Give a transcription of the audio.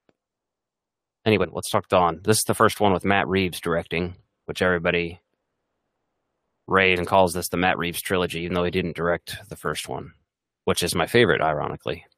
anyway, Let's talk Dawn. This is the first one with Matt Reeves directing, which everybody raves and calls this the Matt Reeves trilogy, even though he didn't direct the first one, which is my favorite, ironically.